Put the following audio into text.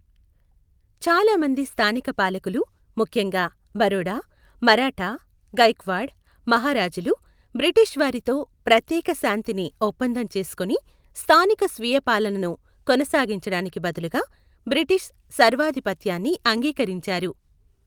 చాలా మంది స్థానిక పాలకులు, ముఖ్యంగా బరోడా మరాఠా గైక్వాడ్ మహారాజులు, బ్రిటిష్ వారితో ప్రత్యేక శాంతిని ఒప్పందం చేసుకుని, స్థానిక స్వీయ పాలనను కొనసాగించడానికి బదులుగా బ్రిటిష్ సర్వాధిపత్యాన్ని అంగీకరించారు.